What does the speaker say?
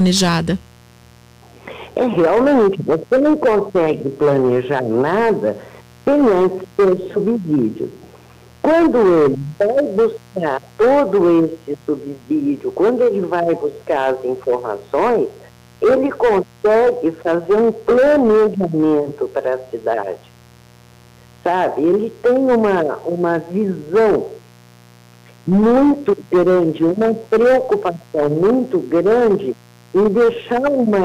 planejada? É realmente, você não consegue planejar nada sem antes ter subsídio. Quando ele vai buscar todo esse subsídio, quando ele vai buscar as informações, ele consegue fazer um planejamento para a cidade sabe? Ele tem uma, uma visão muito grande, uma preocupação muito grande em deixar uma